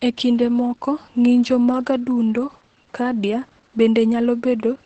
E kinde moko, ng’injo mag adundo (cardia) bende nyalo bedo